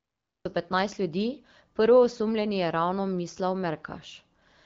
so petnajst ljudi, prvoosumljeni je ravno Mislav Merkaš.